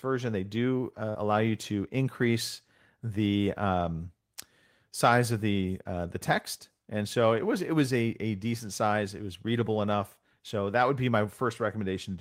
version, they do uh, allow you to increase the um, size of the uh, the text, and so it was it was a, a decent size. It was readable enough. So that would be my first recommendation to